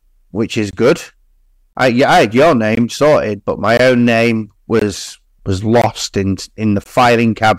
which is good. I, I had your name sorted, but my own name was was lost in in the filing